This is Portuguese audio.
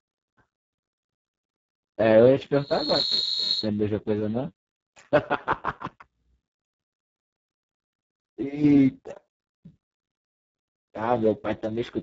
É, eu ia te perguntar agora, qual é a diferença? Não é a mesma coisa, não? Eita, ah, meu pai também